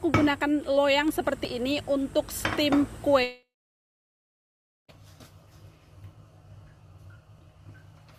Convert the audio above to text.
gunakan loyang seperti ini untuk steam kuenya.